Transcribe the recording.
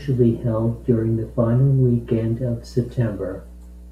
usually held during the final weekend of September.